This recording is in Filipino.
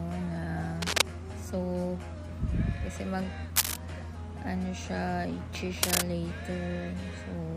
na so kasi mag ano siya itchy siya later so